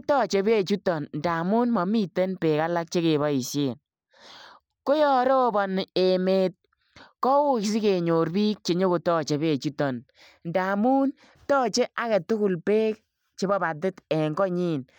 tachei beek chutoon ndamuun mamiten beek alaak che kebaisheen, ko yaan robani emet kowuit sikonyoor biik che nyoon ko yachei beek chutoon ndamuun tachei beek chebo mbatit en koanyiin